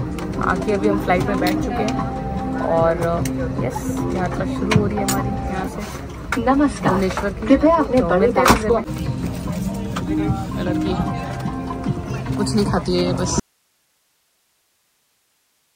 आके अभी हम फ्लाइट में बैठ चुके हैं और यस यात्रा शुरू हो रही है हमारी यहाँ से नमस्कार भुवनेश्वर की तो लड़की कुछ नहीं खाती है बस